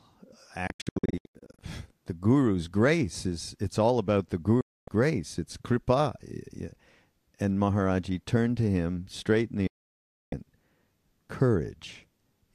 actually, the guru's grace is, it's all about the guru's grace. It's kripa. And Maharaji turned to him straight in the went, courage